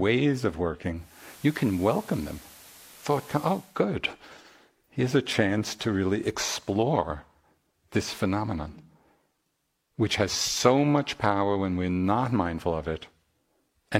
ways of working, you can welcome them. Thought, oh, good. Here's a chance to really explore this phenomenon, which has so much power when we're not mindful of it and